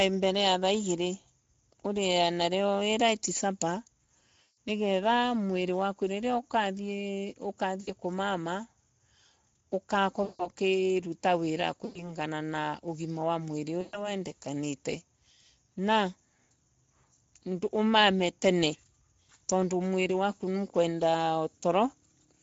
Mbere ya thaigiri urie anaryo i light supper nikedha niwiri waku riria ukathii kumama ugakorwa ukivuta wira kuringana na wima wa mwiri wendekanie na umame tene tondu mwiri waku ni ukwenda toro